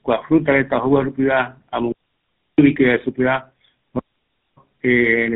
kua fruta reta jouvarupiva amöguï ikira supeva depende